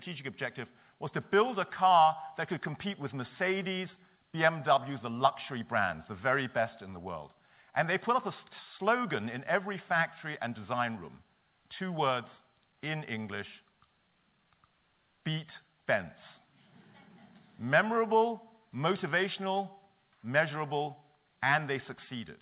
strategic objective was to build a car that could compete with Mercedes, BMW, the luxury brands, the very best in the world. And they put up a slogan in every factory and design room. Two words in English beat Benz. Memorable, motivational, measurable, and they succeeded.